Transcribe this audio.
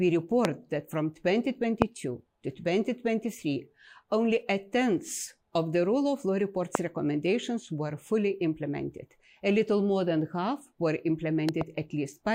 we report that from 2022 to 2023, only a tenth of the rule of law report's recommendations were fully implemented. A little more than half were implemented at least